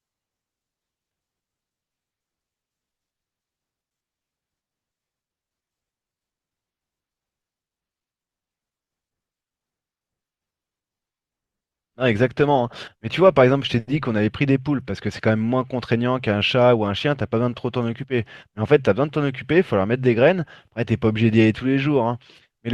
Non, exactement. hein. Mais tu vois, par exemple, je t'ai dit qu'on avait pris des poules parce que c'est quand même moins contraignant qu'un chat ou un chien, t'as pas besoin de trop t'en occuper. Mais en fait, t'as besoin de t'en occuper, il faut leur mettre des graines. Après, t'es pas obligé d'y aller tous les jours. hein. Mais